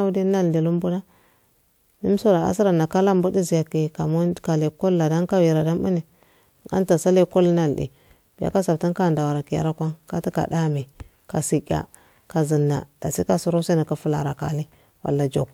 innaushe innalde inbuna umsura azare nakalla mbudu ziyage kaman ka lekol ladan kwera mbone antasa tekol nnage yaga saftun kandawara kiyara kwa katukka dume kazika kazina dasi kasiro kura fulara kane walla jokkor